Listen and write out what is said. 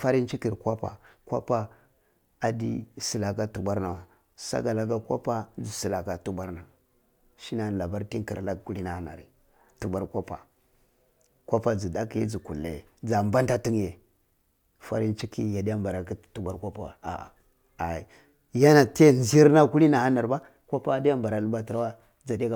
farin chikin kwappa, kwappa addi silah tubwar na weh sagalaka ji silaka tubwar na shine ani labar fi kira la ga kullini ahani tubwar kwappa kwappa ji daku ye ji kulda ye jab anta tin ye ye farin cikin yadde barra kitti dubwar kwappa wey ahah yana ti ya chir na kullini ahani ba kwappa ade mbara dilba lai